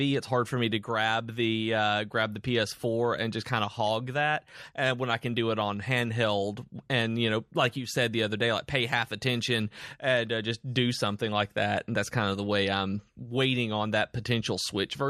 It's hard for me to grab the uh, grab the PS4 and just kind of hog that. And when I can do it on handheld, and you know, like you said the other day, like pay half attention and uh, just do something like that. And that's kind of the way I'm waiting on that potential Switch